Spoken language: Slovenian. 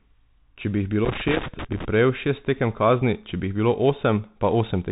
Če bi jih bilo šest, bi prejel šest tekem kazni, če bi jih bilo osem, pa osem